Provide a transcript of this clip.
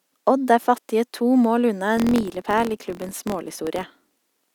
Odd er fattige to mål unna en milepæl i klubbens målhistorie.